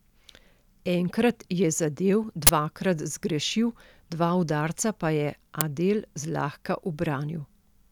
Enkrat je zadel, dvakrat zgrešil, dva udarca pa je Adel zlahka ubranil.